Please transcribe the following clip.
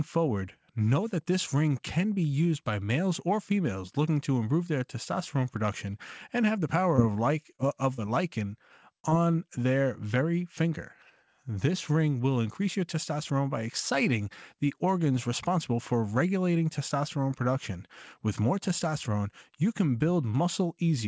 forward, know that this ring can be used by males or females looking to improve their testosterone production and have the power of like uh, of a lycan on their very finger. This ring will increase your testosterone by exciting the organs responsible for regulating testosterone production. With more testosterone, you can build muscle easier.